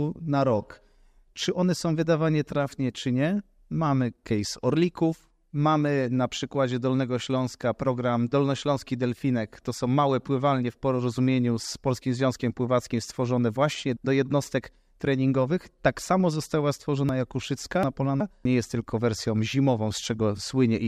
na rok. Czy one są wydawane trafnie, czy nie? Mamy case Orlików, mamy na przykładzie Dolnego Śląska program Dolnośląski Delfinek. To są małe pływalnie w porozumieniu z Polskim Związkiem Pływackim stworzone właśnie do jednostek treningowych. Tak samo została stworzona Polana Jakuszycka. Nie jest tylko wersją zimową, z czego słynie i